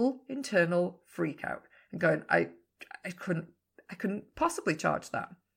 internal freak out and going, I I couldn't I couldn't possibly charge that.